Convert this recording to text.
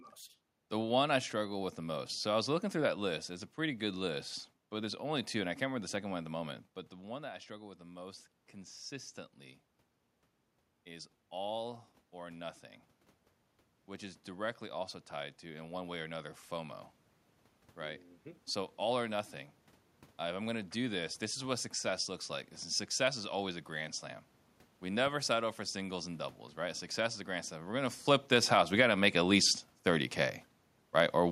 most? The one I struggle with the most. So I was looking through that list. It's a pretty good list, but there's only two, and I can't remember the second one at the moment. But the one that I struggle with the most consistently is all or nothing which is directly also tied to, in one way or another, FOMO, right? Mm-hmm. So, all or nothing. Uh, if I'm going to do this, this is what success looks like. Success is always a grand slam. We never settle for singles and doubles, right? Success is a grand slam. We're going to flip this house. We got to make at least 30K, right? Or